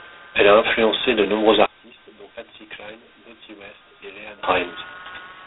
Elle a influencé de nombreux artistes, dont Patsy Cline, Dottie West et LeAnn Rimes.